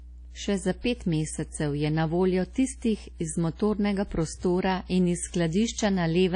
Še za pet mesecev je na voljo tistih iz motornega prostora in iz skladišča na